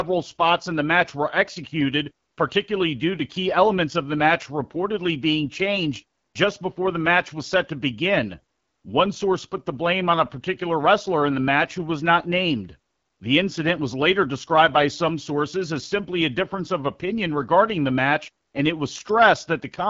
several spots in the match were executed, particularly due to key elements of the match reportedly being changed just before the match was set to begin. One source put the blame on a particular wrestler in the match who was not named. The incident was later described by some sources as simply a difference of opinion regarding the match, and it was stressed that the